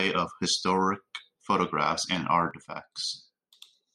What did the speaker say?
of historic photographs and artefacts.